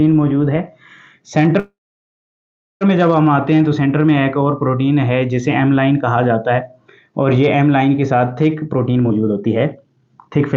मौजूद है सेंटर में जब हम आते हैं तो सेंटर में एक और प्रोटीन है जिसे एम लाइन कहा जाता है और ये एम लाइन के साथ थिक प्रोटीन मौजूद होती है थिक